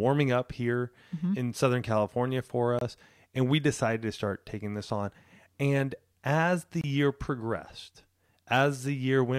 warming up here mm-hmm. in Southern California for us, and we decided to start taking this on. And as the year progressed, as the year went